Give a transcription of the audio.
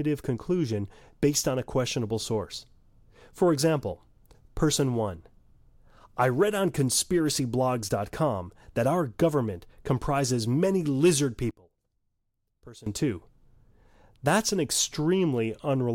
conclusion based on a questionable source. For example, person 1. I read on conspiracyblogs.com that our government comprises many lizard people. Person 2. That's an extremely